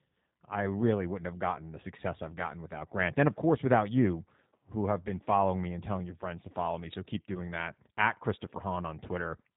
I really wouldn't have gotten the success I've gotten without Grant. And of course, without you, who have been following me and telling your friends to follow me. So keep doing that at Christopher Hahn on Twitter